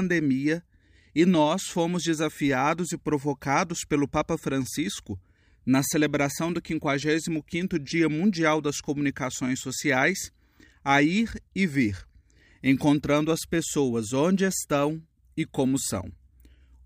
pandemia e nós fomos desafiados e provocados pelo Papa Francisco na celebração do 55º Dia Mundial das Comunicações Sociais a ir e vir encontrando as pessoas onde estão e como são.